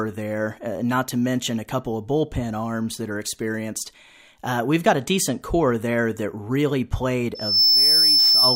there, uh, not to mention a couple of bullpen arms that are experienced. Uh, we've got a decent core there that really played a very solid